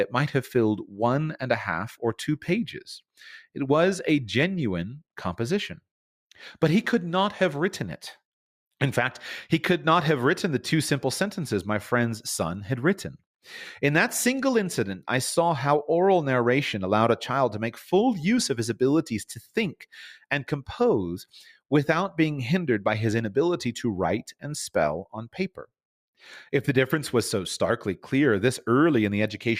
it might have filled one and a half or two pages. It was a genuine composition. But he could not have written it. In fact, he could not have written the two simple sentences my friend's son had written. In that single incident, I saw how oral narration allowed a child to make full use of his abilities to think and compose without being hindered by his inability to write and spell on paper. If the difference was so starkly clear this early in the educational